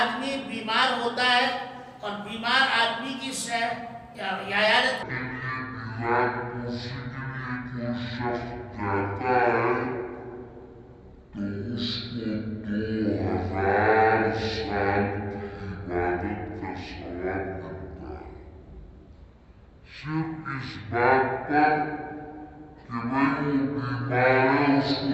آدمی بیمار ہوتا ہے اور بیمار آدمی کی عیادت کے لیے بیزار کرسی کے لیے کوئی شخص جاتا ہے تو اس کو دو ہزار سال کی عبادت کا ثواب ملتا ہے صرف اس بات پر کہ بھئی وہ بیمار ہے اس